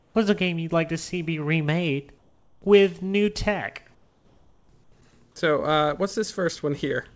what is a game you'd like to see be remade with new tech? So, uh, what's this first one here?